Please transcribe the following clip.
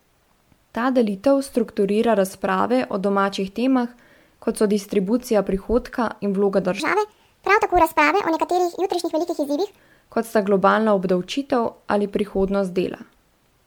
Ta delitev strukturira razprave o domačih temah, kot so distribucija prihodka in vloga države, prav tako razprave o nekaterih jutrišnjih velikih izzivih, kot sta globalna obdavčitev ali prihodnost dela.